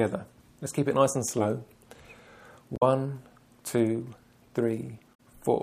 together. Let's keep it nice and slow. One, two, three, four.